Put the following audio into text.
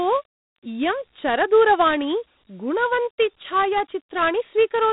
इयं चरदूरवाणी गुणवन्ति छायाचित्राणि स्वीकरोति।